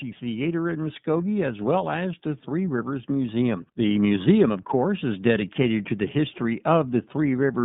Theater in Muskogee, as well as the Three Rivers Museum. The museum, of course, is dedicated to the history of the Three Rivers